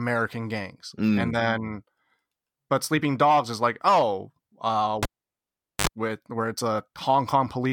American gangs, mm. and then but Sleeping Dogs is like, oh, uh, with where it's a Hong Kong police